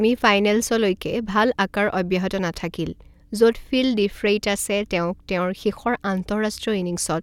ছেমিফাইনেলছলৈকে ভাল আকাৰ অব্যাহত নাথাকিল, য'ত ফিল ডিফ্ৰেইটাছে তেওঁক তেওঁৰ শেষৰ আন্তঃৰাষ্ট্ৰীয় ইনিংছত